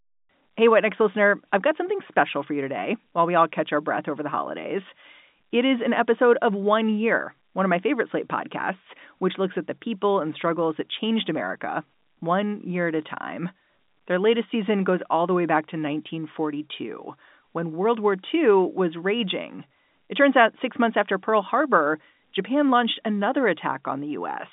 Hey, What Next listener, I've got something special for you today while we all catch our breath over the holidays. It is an episode of One Year, one of my favorite Slate podcasts, which looks at the people and struggles that changed America one year at a time. Their latest season goes all the way back to 1942, when World War II was raging. It turns out six months after Pearl Harbor, Japan launched another attack on the U.S.